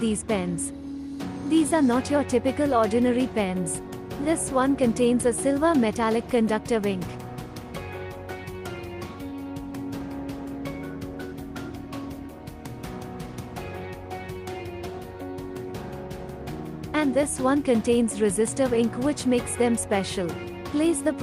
these pens. These are not your typical ordinary pens. This one contains a silver metallic conductor ink. and this one contains resistive ink which makes them special. Place the